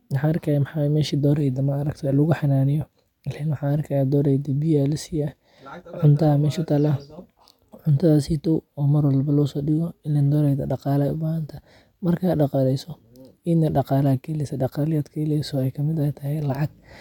waxa arkaya wa mesha doreyda lagu xananiyo waxa arkaya dooreydo biya aya lasiya cunta aa mesha utala cuntadhaseydo oo maar walba losodibo ileen dooreydo daqala ayey u bahanatahy marka daqalayso idhna daqala ayaa kaheleysa. Daqala aad kaheleyso ay kamid tahay lacag;